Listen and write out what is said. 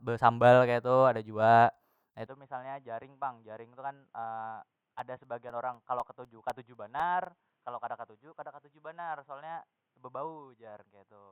besambal ketu ada jua nah itu misalnya jaring pang jaring tu kan ada sebagian orang kalo ketuju katuju banar kalo kada katuju kada katuju banar soalnya bebau jar keitu